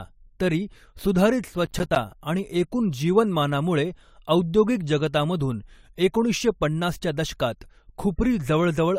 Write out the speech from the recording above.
तरी सुधारित स्वच्छता आणि एकून जीवनमानामुळे, औद्योगिक जगतामधून एकोणीसशे पन्नासच्या दशकात खुपरी जवळजवळ